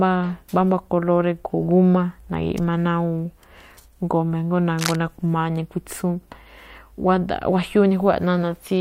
mbámbá kolor drígo̱o̱ gúmá, na̱gi̱ꞌma ná awúun go̱me jngó kajngó nandoo nakujmaa ne kuitsúun. Wáda̱ꞌ, wajiúú nijúwa̱ꞌ nána̱ tsí